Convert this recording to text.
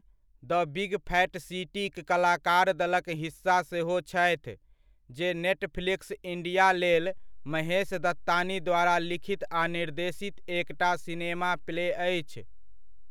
'द big fat सिटी'क कलाकार दलक हिस्सा सेहो छथि, जे नेटफ्लिक्स इंडिया लेल महेश दत्तानी द्वारा लिखित आ निर्देशित एकटा सिनेमा प्ले अछि।